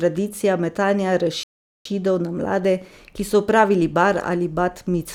tradicija metanja arašidov na mlade, ki so opravili bar ali bat micvo.